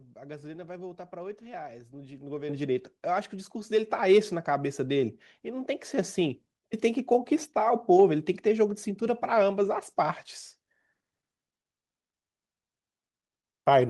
a gasolina vai voltar para 8 reais no, di- no governo de direita. Eu acho que o discurso dele tá esse na cabeça dele. E não tem que ser assim. Ele tem que conquistar o povo, ele tem que ter jogo de cintura para ambas as partes. Tá indo